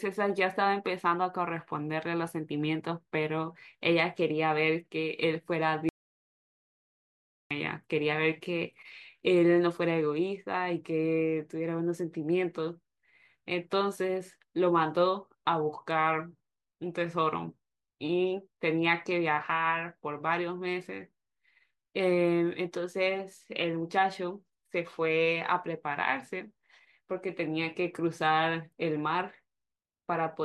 princesa ya estaba empezando a corresponderle los sentimientos, pero ella quería ver que él fuera ella. Quería ver que él no fuera egoísta y que tuviera buenos sentimientos. Entonces lo mandó a buscar un tesoro y tenía que viajar por varios meses. Eh, entonces el muchacho se fue a prepararse porque tenía que cruzar el mar para